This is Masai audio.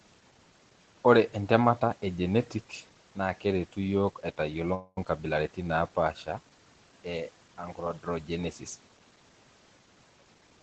Ore entemata e Genetic na keretu yiok aitayiolo nkabilaritin napasha e achondrogenesis.